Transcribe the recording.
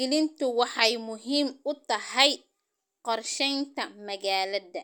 waxay muhiim u tahay qorsheynta magaalada.